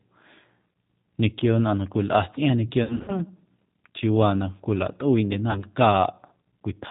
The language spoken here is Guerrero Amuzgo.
ñequio nnꞌaⁿ na cwilꞌa tsꞌiaaⁿ ñequio nꞌoom chiuuwaa na cwilatꞌuiiꞌndyena lcaaꞌ